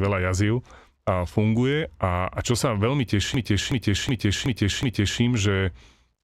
veľa jaziv, a funguje a, a čo sa veľmi teším, že,